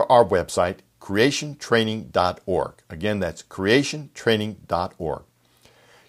our website, creationtraining.org. Again, that's creationtraining.org.